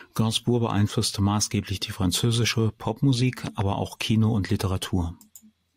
Gainsbourg beeinflusste maßgeblich die französische Popmusik, aber auch Kino und Literatur.